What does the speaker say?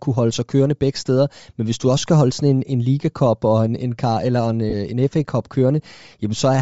kunne holde sig kørende begge steder, men hvis du også skal holde sådan en, en Liga Cup og en, en, car, eller en, øh, en FA Cup kørende, jamen så er